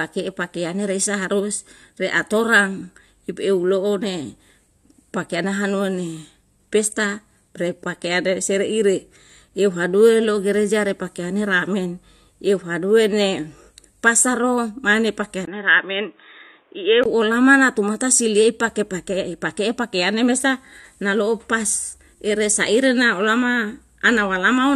pake'e pakeane reisa harus re atoran ipe eu lo'o ne pakeana hanu ne pesta re pakeane re se re ire eu hanue lo gereja re pakeane ra'amen eu hanue ne pasar ro mane pakeane ra'amen i eu olama na tumata silie pake pake'e pake'e pakeane mesa nalo'o pas ere sa ere na olama ana walama